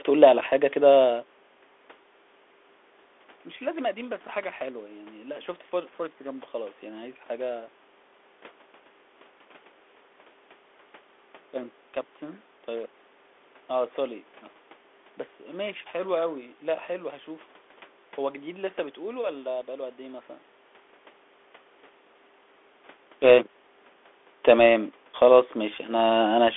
تقول لي على حاجه كده مش لازم قديم بس حاجة حلوة يعني لا شفت فور... فورست جامب خلاص يعني عايز حاجة كان كابتن طيب اه سوري آه. بس ماشي حلو قوي لا حلو هشوف هو جديد لسه بتقول ولا بقاله قد ايه مثلا فاهم تمام خلاص ماشي انا انا